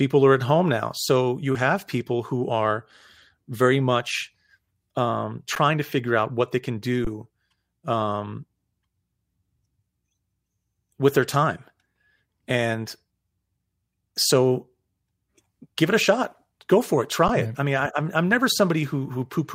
people are at home now. So you have people who are very much um, trying to figure out what they can do um, with their time. And so give it a shot go for it, try it. Yeah. I mean, I, am I'm, I'm never somebody who who poo